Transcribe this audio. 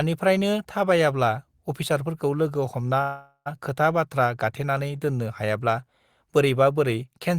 दानिफ्रायनो थाबायाब्ला अफिसारफोरखौ लोगो हमना खोथा बाथ्रा गाथेनानै दोन्नो हायाब्ला बोरैबा बोरै